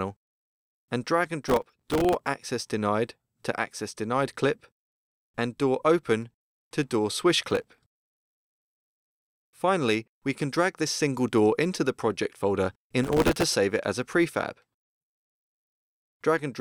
and drag and drop door access denied to access denied clip and door open to door swish clip Finally, we can drag this single door into the project folder in order to save it as a prefab. Drag and